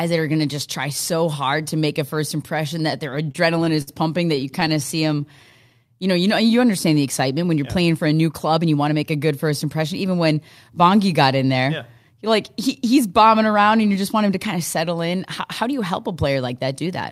that are going to just try so hard to make a first impression that their adrenaline is pumping that you kind of see them? You know, you know, you understand the excitement when you're yeah. playing for a new club and you want to make a good first impression. Even when Bongi got in there, yeah. like he, he's bombing around and you just want him to kind of settle in. how do you help a player like that do that?